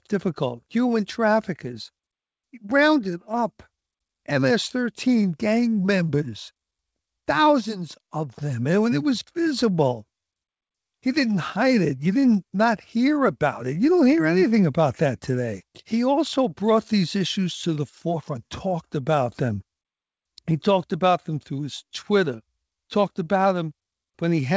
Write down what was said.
difficult, human traffickers. He rounded up MS 13 gang members, thousands of them. And when it was visible, he didn't hide it. You didn't not hear about it. You don't hear anything about that today. He also brought these issues to the forefront, talked about them. He talked about them through his Twitter, talked about them when he had